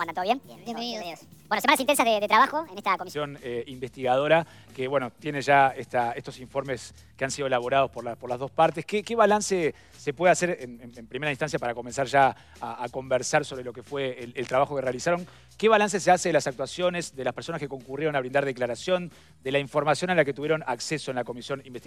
andan? ¿Todo bien? Bienvenidos. Bueno, semanas intensas de, trabajo en esta comisión eh, investigadora que, bueno, tiene ya estos informes que han sido elaborados por, las dos partes. ¿Qué, balance se puede hacer en, primera instancia para comenzar ya a, conversar sobre lo que fue el, trabajo que realizaron? ¿Qué balance se hace de las actuaciones, de las personas que concurrieron a brindar declaración, de la información a la que tuvieron acceso en la comisión investigadora?